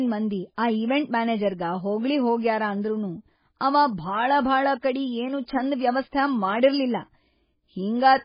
ಮಂದಿ ಆ ಈವೆಂಟ್‌ ಮ್ಯಾನೆಜರ್ಗ ಹೊಗಳಿ ಹೋಗ್ಯಾರ ಅಂದ್ರನೂ ಅವಾ ಭಾಳಭಾಳ ಕಡಿ ಏನೂ ಛಂದ ವ್ಯವಸ್ಥಾ ಮಾಡಿರ್ಲಿಲ್ಲಾ.‌ ಹಿಂಗ